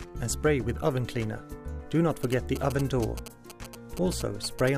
and spray with oven cleaner. Do not forget the oven door. Also, spray on